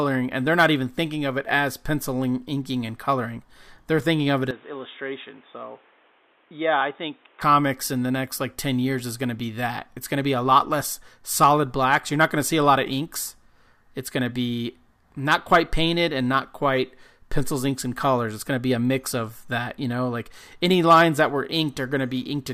coloring, and they're not even thinking of it as penciling, inking, and coloring. They're thinking of it as illustration. So, yeah, I think comics in the next like 10 years is going to be that. It's going to be a lot less solid blacks. You're not going to see a lot of inks. It's going to be not quite painted and not quite pencils, inks, and colors. It's going to be a mix of that, you know, like any lines that were inked are going to be inked